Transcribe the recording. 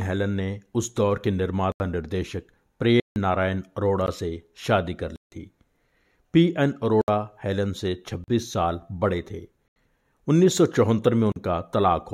Helen ने उस दौर के निर्माता निर्देशक प्रेम नारायण अरोड़ा से शादी कर थी पी एन अरोड़ा हेलन से 26 साल बड़े थे उन्नीस में उनका तलाक